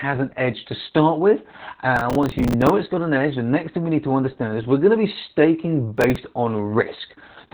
has an edge to start with. And uh, once you know it's got an edge, the next thing we need to understand is we're going to be staking based on risk.